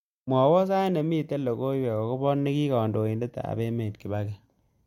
Mwawon sait nemiten logoywek agoba negikandoindetab emet kibaki